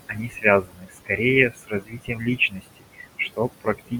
Они связаны, скорее, с развитием личности, что,